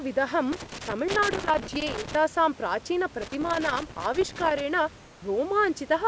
तमिळनाडुराज्ये एतासां प्राचीनप्रतिमानाम् आविष्कारेण रोमाञ्चितः